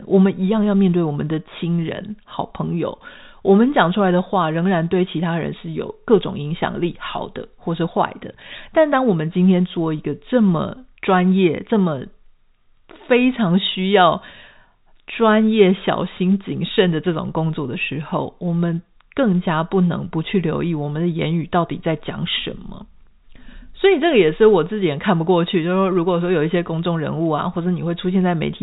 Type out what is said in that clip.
我们一样要面对我们的亲人、好朋友。我们讲出来的话，仍然对其他人是有各种影响力，好的或是坏的。但当我们今天做一个这么专业、这么……非常需要专业、小心、谨慎的这种工作的时候，我们更加不能不去留意我们的言语到底在讲什么。所以，这个也是我自己也看不过去。就是说，如果说有一些公众人物啊，或者你会出现在媒体